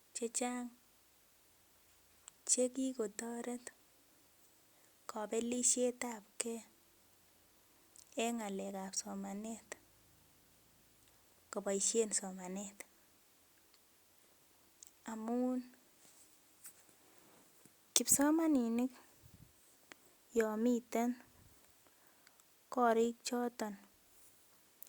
chechang chekikotoret kobelisiet ab gee en ng'alek ab somanet koboisien somanet amun kipsomaninik yon miten korik choton